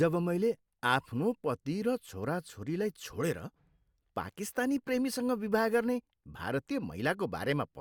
जब मैले आफ्नो पति र छोराछोरीलाई छोडेर पाकिस्तानी प्रेमीसँग विवाह गर्ने भारतीय महिलाको बारेमा